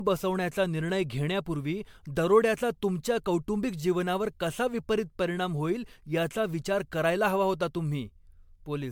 बसवण्याचा निर्णय घेण्यापूर्वी दरोड्याचा तुमच्या कौटुंबिक जीवनावर कसा विपरीत परिणाम होईल याचा विचार करायला हवा होता तुम्ही. पोलीस